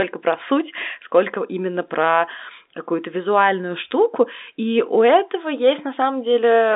про суть, сколько именно про какую-то визуальную штуку. И у этого есть на самом деле